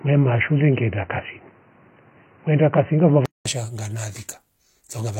Ngema shule ngenda kazi wenda kasinga vlavonga kasha nganalika sakwava